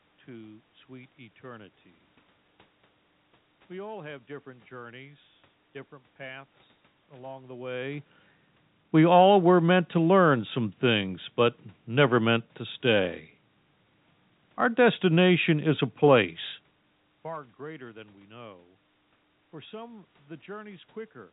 to sweet eternity. We all have different journeys, different paths along the way. We all were meant to learn some things, but never meant to stay. Our destination is a place, far greater than we know. For some, the journey's quicker,